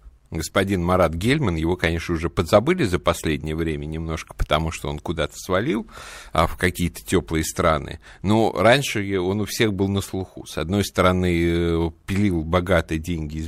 господин Марат Гельман, его, конечно, уже подзабыли за последнее время немножко, потому что он куда-то свалил а, в какие-то теплые страны. Но раньше он у всех был на слуху. С одной стороны, э, пилил богатые деньги из